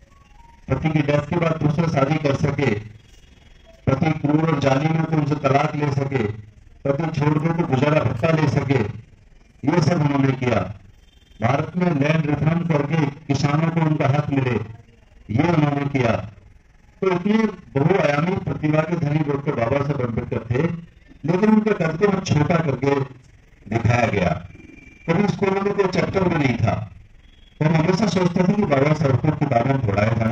पति की डेथ के बाद दूसरा शादी कर सके पति क्रूर और जाली में तो उनसे तलाक ले सके पति छोड़ दे तो गुजारा भत्ता ले सके ये सब उन्होंने किया भारत में लैंड रिफॉर्म करके किसानों को उनका हक मिले ये उन्होंने किया तो इतने बहुआयामी प्रतिभा के धनी डॉक्टर बाबा साहब अम्बेडकर थे लेकिन उनके कद को छोटा करके दिखाया गया कभी स्कूलों में कोई चैप्टर भी नहीं था तो हम हमेशा सोचते थे कि बाबा साहब को किताबें पढ़ाया जाना